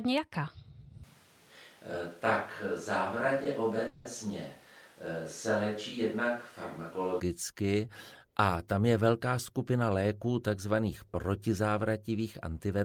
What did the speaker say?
jaká? Eh, tak závratě obecně eh, se léčí jednak farmakologicky, a tam je velká skupina léků, takzvaných protizávrativých